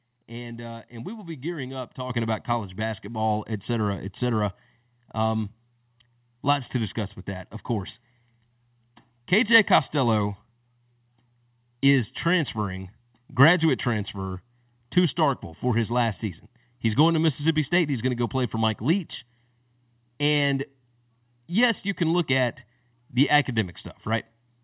and uh, and we will be gearing up talking about college basketball, et cetera, et cetera. Um, lots to discuss with that, of course. KJ Costello is transferring, graduate transfer to Starkville for his last season. He's going to Mississippi State. He's going to go play for Mike Leach. And yes, you can look at the academic stuff, right?